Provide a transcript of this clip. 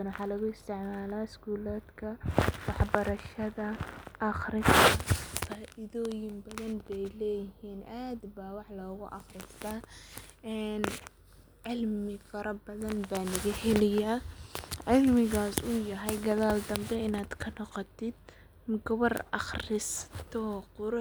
lagu isticmala schoolka faidoyin badan bey leyihin aad ba wax logu aqrista .cilmi fara badan baa laga helaya, cilmigas u yahay gadal danbe kanoqotid gabar aqrisato qurux